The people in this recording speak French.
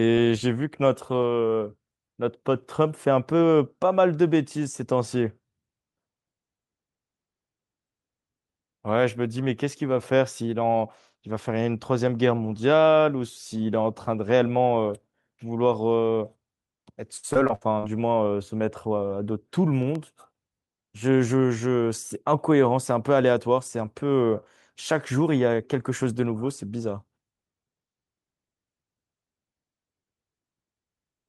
et j'ai vu que notre, euh, notre pote Trump fait un peu pas mal de bêtises ces temps-ci. Ouais, je me dis, mais qu'est-ce qu'il va faire s'il en... il va faire une troisième guerre mondiale ou s'il est en train de réellement euh, vouloir euh, être seul, enfin du moins euh, se mettre euh, à dos de tout le monde. Je, je, je... C'est incohérent, c'est un peu aléatoire, c'est un peu... euh, Chaque jour, il y a quelque chose de nouveau, c'est bizarre.